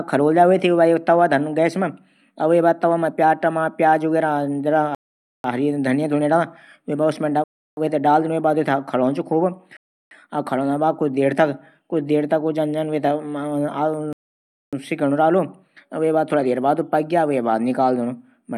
रखंण और वे मा टैम फिट कैरी देन। फिर जब टैम पूर हवे जालू तब भैर निकलण तब चोली चाली ले मां जू भी मिलाणा मिलैकी फिर मसीन पुटक रख दिण फिर जब पक जालू तब भैर निकाल